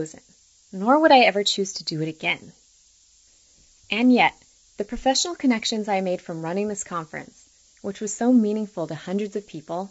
nor would I ever choose to do it again. And yet, the professional connections I made from running this conference, which was so meaningful to hundreds of people,